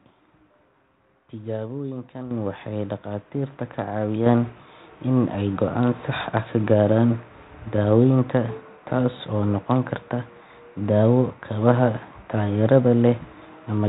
Tijaabooyinkan waxay dhakhaatiirta ka caawiyaan in ay go’aan sax ah ka gaaraan daaweynta, taasoo noqon karta daawo, kabaha taageerada leh ama